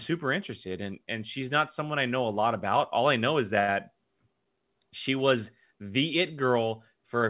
super interested. And and she's not someone I know a lot about. All I know is that she was the it girl for a